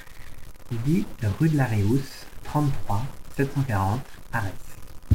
dix rue de la Réousse, trente-trois, sept cent quarante, Arès